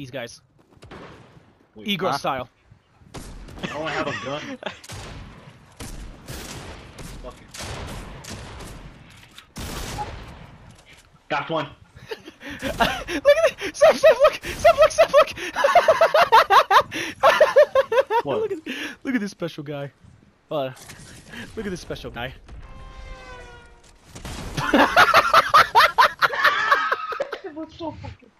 these guys. Wait, Egro huh? style. Oh, I have a gun. fuck it. Got one. look at this! Steph, Steph, look! Steph, look! Steph, look! look, at, look at this special guy. Uh, look at this special guy. That's so fucking